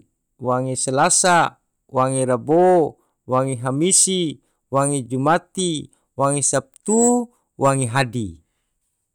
wange salasa, wange rabo, wange hamisi, wange jumati, wange sabtu, wange hadi.